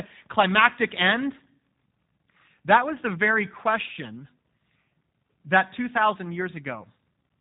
of climactic end? That was the very question that 2,000 years ago,